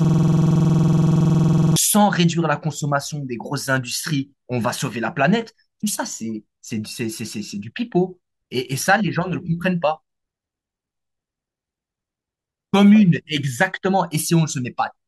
consommation sans réduire la consommation des grosses industries, on va sauver la planète. Tout ça, c'est c'est c'est- c'est- c'est- c'est du pipeau. Et, et ça, les gens ne le comprennent pas. Commune, exactement. Et si on ne se met pas